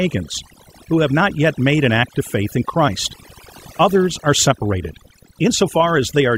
pagans, who have not yet made an act of faith in Christ. Others are separated, insofar as they are